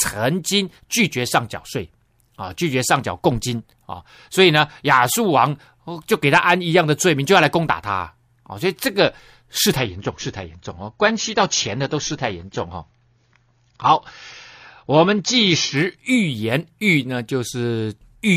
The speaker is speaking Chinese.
曾经拒绝上缴税，啊，拒绝上缴贡金，啊，所以呢，亚述王就给他安一样的罪名，就要来攻打他，啊，所以这个事态严重，事态严重哦，关系到钱的都事态严重哈。好。我们纪时预言，预呢，就是御